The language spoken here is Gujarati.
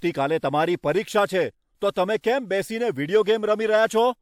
આવતીકાલે તમારી પરીક્ષા છે, તો તમે કેમ બેસીને વિડિયો ગેમ રમી રહ્યા છો?